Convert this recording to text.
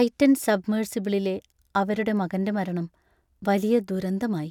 Titan സബ്മെർസിബിളിലെ അവരുടെ മകൻ്റെ മരണം വലിയ ദുരന്തമായി.